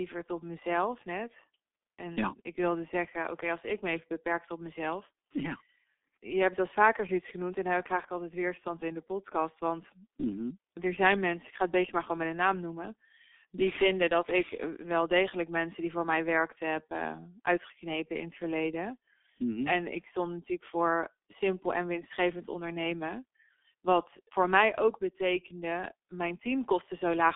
liever tot mezelf net. En ik wilde zeggen, oké, als ik me even beperk tot mezelf. Ja. Je hebt als vaker zoiets genoemd en daar krijg ik altijd weerstand in de podcast. Want mhm. er zijn mensen, ik ga het beestje maar gewoon met een naam noemen. Die vinden dat ik wel degelijk mensen die voor mij werkten heb eh, uitgeknepen in het verleden. Mhm. En ik stond natuurlijk voor simpel en winstgevend ondernemen. Wat voor mij ook betekende mijn teamkosten zo laag